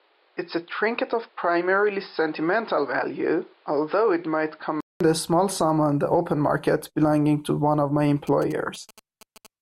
It's a trinket of primarily sentimental value, although it might command a small sum on the open market, belonging to one of my employers.